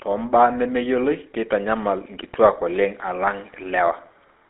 Tombaa nemeyioloi keitanyamal nkitwak oleng alang lewa.